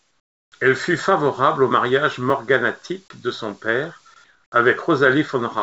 Elle fut favorable au mariage morganatique de son père avec Rosalie von